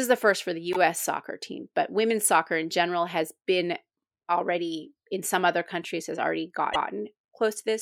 is the first for the US soccer team, but women's soccer in general has been already in some other countries has already gotten close to this,